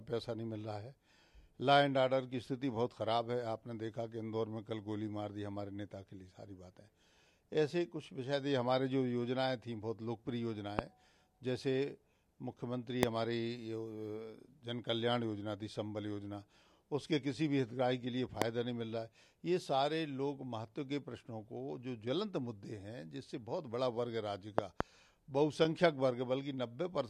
पैसा नहीं मिल रहा है लॉ एंड ऑर्डर की स्थिति बहुत ख़राब है आपने देखा कि इंदौर में कल गोली मार दी हमारे नेता के लिए सारी बातें ऐसे कुछ शायद हमारे जो योजनाएं थी बहुत लोकप्रिय योजनाएं जैसे मुख्यमंत्री हमारी जन कल्याण योजना थी संबल योजना उसके किसी भी हितग्राही के लिए फ़ायदा नहीं मिल रहा है ये सारे लोग महत्व के प्रश्नों को जो ज्वलंत मुद्दे हैं जिससे बहुत बड़ा वर्ग राज्य का बहुसंख्यक वर्ग बल्कि 90 परसेंट